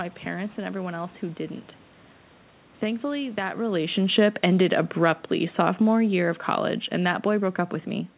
my parents and everyone else who didn't. Thankfully, that relationship ended abruptly sophomore year of college, and that boy broke up with me.